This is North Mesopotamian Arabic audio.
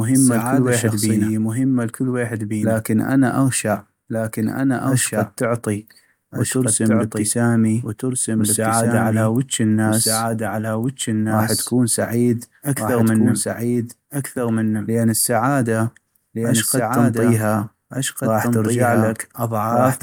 السعادة الشخصي مهمة لكل ويحد بينا ، لكن انا اغشع اشقد تعطي وترسم الابتسامي والسعادة على وج الناس ، غاح تكون سعيد اكثغ منم لأن السعادة اشقد تنطيها غاح